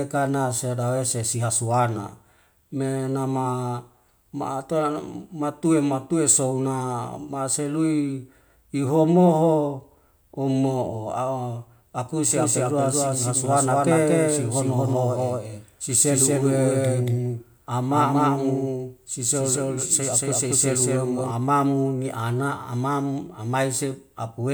dekana sedawese sihasuana. Mee nama ma atolano matue matue souna maselui ihomoho omo'o akuse apelua si hasuna ke sihono ho'e, siselu uwe ama'a mu sisei akuse iselua mu amamu, ni ana amam amaise apiuei